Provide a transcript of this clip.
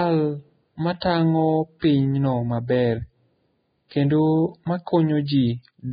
matang'o pinyno maber, kendo makonyo ji